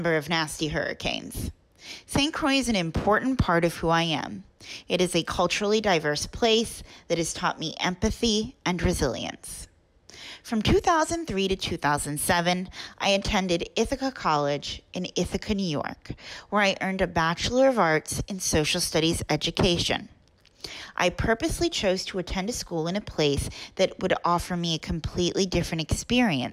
of nasty hurricanes. St. Croix is an important part of who I am. It is a culturally diverse place that has taught me empathy and resilience. From 2003 to 2007, I attended Ithaca College in Ithaca, New York, where I earned a Bachelor of Arts in Social Studies Education. I purposely chose to attend a school in a place that would offer me a completely different experience